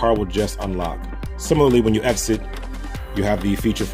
car will just unlock. Similarly, when you exit, you have the feature for